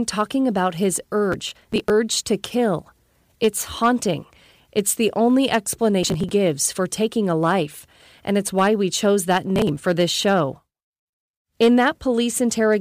talking about his urge, the urge to kill. It's haunting. It's the only explanation he gives for taking a life, and it's why we chose that name for this show. In that police